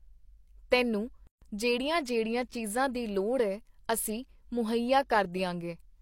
ਤੈਨੂੰ ਜਿਹੜੀਆਂ-ਜਿਹੜੀਆਂ ਚੀਜ਼ਾਂ ਦੀ ਲੋੜ ਏ, ਅਸੀਂ ਮੁਹੱਈਆ ਕਰ ਦੀਆਂਗੇ.